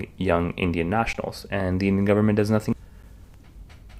young Indian nationals. And the Indian government does nothing.